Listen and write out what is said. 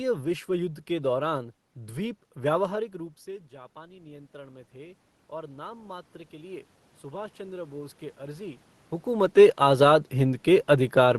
विश्व युद्ध के दौरान, द्वीप व्यावहारिक रूप से जापानी नियंत्रण में थे और नाममात्र के लिए सुभाष चंद्र बोस के अर्ज़ी हुकूमत ए आज़ाद हिंद के अधिकार